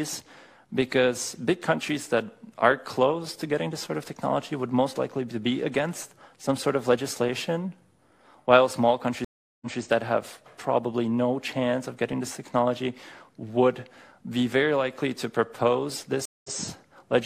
because big countries that are close to getting this sort of technology would most likely be against some sort of legislation, while small countries that have probably no chance of getting this technology would be very likely to propose this